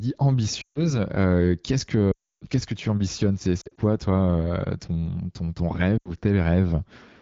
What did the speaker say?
dis ambitieuse. qu'est-ce que qu'est-ce que tu ambitionnes c'est, quoi toi ton, ton, rêve ou tes rêves